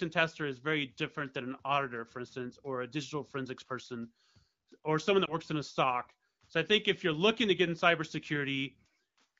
tester is very different than an auditor, for instance, or a digital forensics person, or someone that works in a SOC. So I think if you're looking to get in cybersecurity,